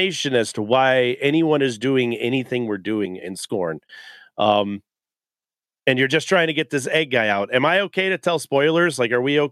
as to why anyone is doing anything we're doing in scorn um and you're just trying to get this egg guy out. Am I okay to tell spoilers? Like, are we